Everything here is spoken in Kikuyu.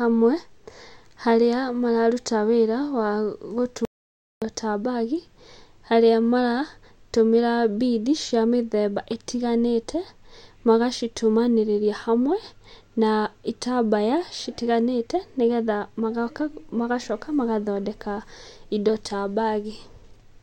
hamwe harĩa mararuta wĩra wa gũtuma ta mbagi. Harĩa maratũmĩra beads cia mĩthemba ĩtiganĩte. Magacitumanĩrĩria hamwe na itambaya citiganĩte, nĩgetha magacoka magathondeka indo ta mbagi.